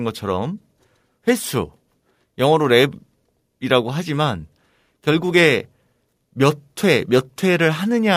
것처럼 횟수 영어로 랩이라고 하지만 결국에 몇 회, 몇 회를 하느냐